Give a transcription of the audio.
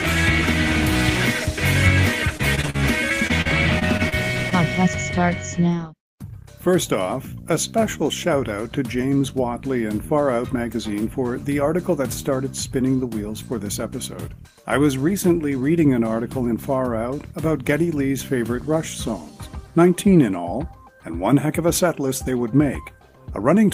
now. First off, a special shout out to James Watley and Far Out Magazine for the article that started spinning the wheels for this episode. I was recently reading an article in Far Out about Geddy Lee's favorite Rush songs, 19 in all, and one heck of a set list they would make, a running